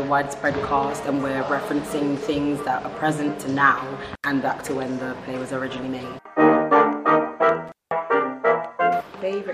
widespread cast and we're referencing things that are present to now and back to when the play was originally made favorite